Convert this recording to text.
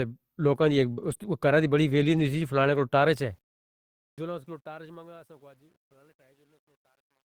لوگوں کی ایک کرہ دی بڑی ویلی ہونی تھی فلانے کو تارچہ ہے جلن اس کو تارچہ مانگا ساں کو آجی فلانے کرائے جلن اس کو تارچہ مانگ کیناں